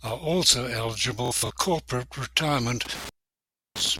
are also eligible for corporate retirement